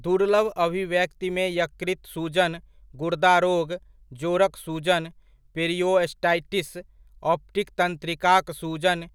दुर्लभ अभिव्यक्तिमे यकृत सूजन, गुर्दा रोग, जोड़क सूजन, पेरिओस्टाइटिस, ऑप्टिक तन्त्रिकाक सूजन,